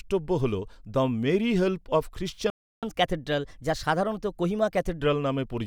দ্রষ্টব্য হল the Mary help of Christians cathedral, যা সাধারণত কোহিমা ক্যাথেড্রাল নামে